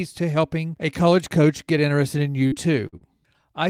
to helping a college coach get interested in you too. I